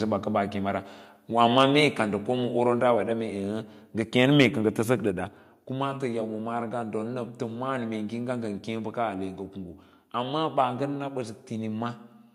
sab ana wa ma mee ka nda ko ma oron daud aa kwede mee da nga keen mee kata sak dada kuma ta yau ma mara ngan ton ta ma’an mee ngiiga nga nkeen baka ale nga kurgya amma ba ngan na basa timimaba